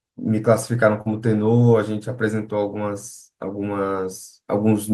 me classificaram como tenor, a gente apresentou algumas, algumas, alguns